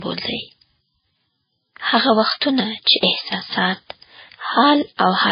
دی، هغه وختونه چې احساسات، حال او